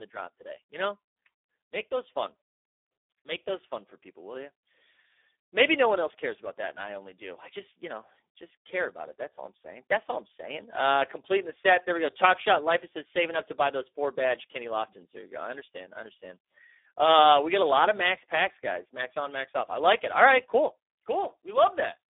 the drop today. You know, make those fun. Make those fun for people, will you? Maybe no one else cares about that, and I only do. I just, you know, just care about it. That's all I'm saying. That's all I'm saying. Uh, completing the set. There we go. Top shot. Life is says saving up to buy those four badge Kenny Loftons. There you go. I understand. I understand. Uh, we get a lot of max packs, guys. Max on, max off. I like it. All right, cool, cool. We love that.